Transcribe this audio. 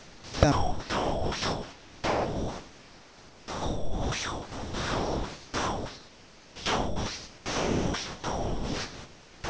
kitam